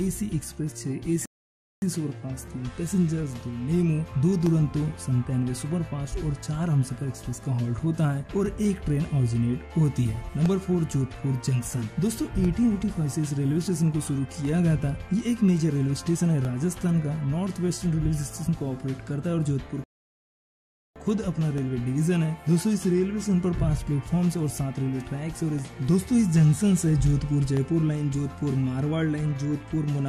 AC express छह AC superfast तीन passengers दो नेमो दो दुरंतो संतानवे सुपरफास्ट और चार हमसफर एक्सप्रेस का हॉल्ट होता है और एक ट्रेन ऑरिजिनेट होती है नंबर फोर जोधपुर जंक्शन दोस्तों एटीन एटी फाइव से इस रेलवे स्टेशन को शुरू किया गया था ये एक मेजर रेलवे स्टेशन है राजस्थान का नॉर्थ वेस्टर्न रेलवे स्टेशन को ऑपरेट करता है और जोधपुर खुद अपना रेलवे डिविजन है दोस्तों इस रेलवे स्टेशन पर पांच प्लेटफॉर्म और सात रेलवे ट्रैक्स और इस दोस्तों इस जंक्शन से जोधपुर जयपुर लाइन जोधपुर मारवाड़ लाइन जोधपुर